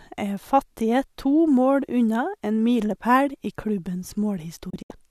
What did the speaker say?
er fattige to mål unna en milepæl i klubbens målhistorie.